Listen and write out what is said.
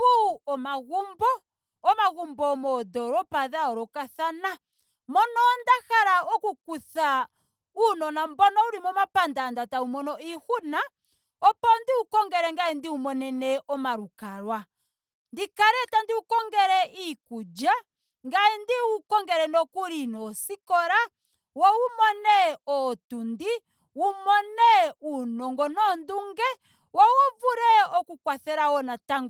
tungu omagumbo. omagumbo mondoolopa dha yoolokathana moka nda hala oku kutha uunona mbono uli momapandanda tau mono iihuna opo ndiwu kongele ngaye ndiwu monene omalukalwa. Ndi kale tandi wu kongele iikulya ngame ndi wu kongele nokuli nooskola wo wu mone ootundi. wu mone uunongo noonduunge wo wu vule natango oku kwathela